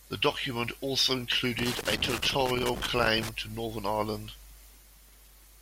The document also included a territorial claim to Northern Ireland.